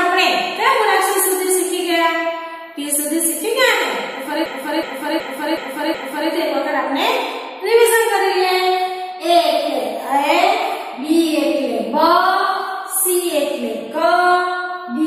આપણે કયા મૂળાક્ષર સુધી શીખી ગયા તે સુધી શીખી ગયા ને ફરીથી એક વખત આપણે